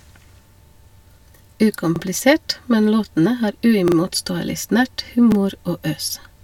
Ukomplisert , men låtene har uimotståelig snert, humor og øs.